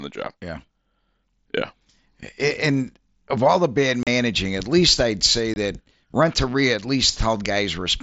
the job. Yeah. Yeah. And of all the bad managing, at least I'd say that Renteria at least held guys